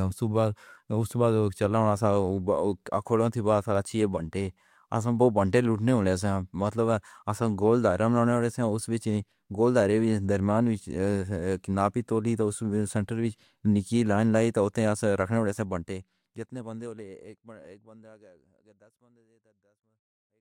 کے بعد اس سے بعد چلانا سا اکھوڑا تھا، سالا چھیے بٹے، آسان بوہ بٹے لٹنے والے سے مطلب ہے آسان گول داران والے سے اس نے گول داران درمیان ناپی تولی تو سنٹر وچ نیکی لائن لائی تو اتیاس رکھنی ہوتی ہے۔ بٹے جتنے بن گئے ایک ایک بندہ آگے دس بندے تے دس ایک